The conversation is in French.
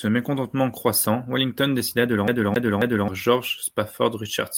mécontentement croissant, Wellington décida de le George Spafford Richardson.